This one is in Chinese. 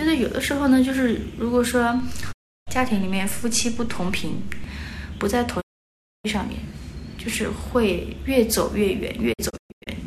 得有的时候呢，就是如果说家庭里面夫妻不同频，不在同上面，就是会越走越远，越走越远。